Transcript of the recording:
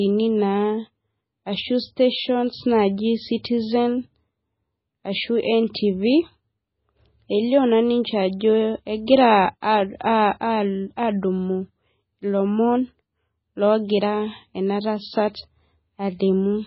naji citizen ashu ntv elio na ajo kegira adumu ilomon alimu